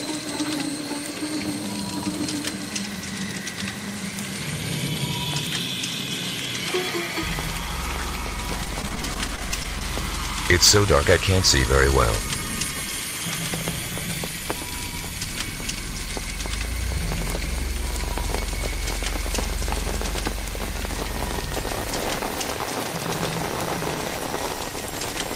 It's so dark I can't see very well.